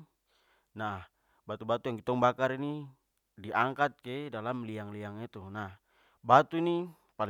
Nah batu-batu yang kitong bakar nih diangkat kedalam liang-liang itu. Nah, batu ini